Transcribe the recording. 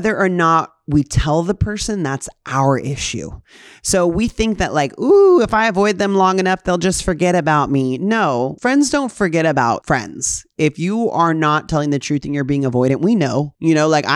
or not we tell the person, that's our issue. So we think that, like, ooh, if I avoid them long enough, they'll just forget about me. No, friends don't forget about friends. If you are not telling the truth and you're being avoidant, we know, you know, like I